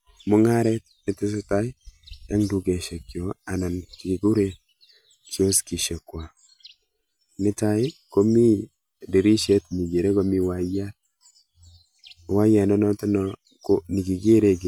mung'aret netesetai eng dukeshekcho anan kekure kioskishekwa. Netai komi dirishet nikere komi waiyat, waiyandanoto ko nekikere